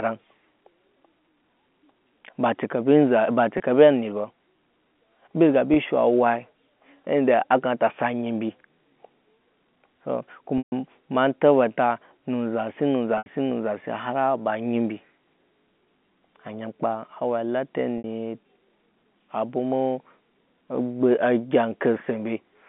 ba cekebi anit ba embi riga mbi sho awa ende a kamata sa nyi mbi kuma ema tabata ne enzasi ne enzasi hari aba nyi mbi anyam ka awe alate anit abwoma egya eŋke ese mbe